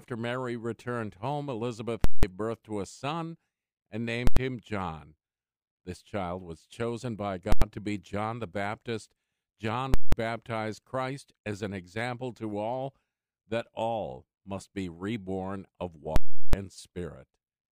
Mary returned home, Elizabeth gave birth to a son and named him John. This child was chosen by God to be John the Baptist. John baptize Christ as an example to all that all must be reborn of water and spirit.